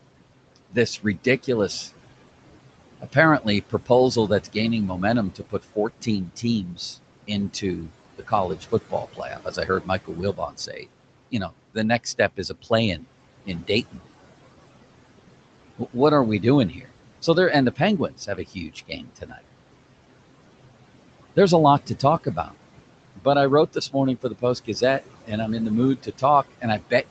this ridiculous, apparently, proposal that's gaining momentum to put 14 teams into the college football playoff. As I heard Michael Wilbon say, you know, the next step is a play in in Dayton. What are we doing here? So there, and the Penguins have a huge game tonight. There's a lot to talk about, but I wrote this morning for the Post Gazette, and I'm in the mood to talk, and I bet